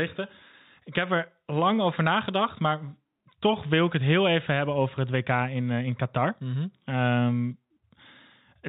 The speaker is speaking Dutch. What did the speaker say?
belichten. Ik heb er lang over nagedacht, maar toch wil ik het heel even hebben over het WK in, eh, in Qatar. Mhm. Ehm, het